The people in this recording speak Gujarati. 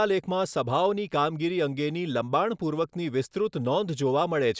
શિલાલેખમાં સભાઓની કામગીરી અંગેની લંબાણપૂર્વકની વિસ્તૃત નોંધ જોવા મળે